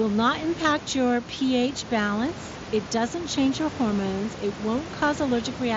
will not impact your pH balance. It doesn't change your hormones. It won't cause allergic